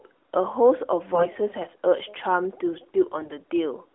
A host of voices have urged Trump to build on the deal